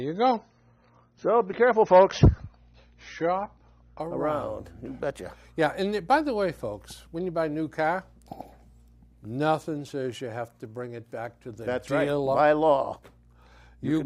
you go. So be careful, folks. Shop around. around. You betcha. Yeah, and by the way, folks, when you buy a new car, Nothing says you have to bring it back to the that's right by law. You, you